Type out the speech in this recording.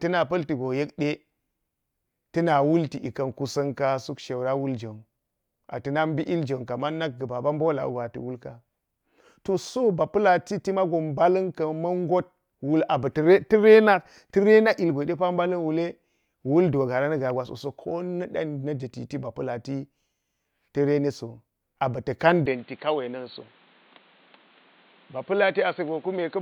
tana paltigo yekde tana wulti ikan kusanka suk shaura wuljoni ata nak bi ijjon kaman nak ka baban bolawugo ata wulka. Ta so ba palati timago balanka man got wul baita rena ilgwe wedepa balan wuta wul dogara na gagas kluso a bita kan danti kawai nan so, bapa̱lati asego kunne ka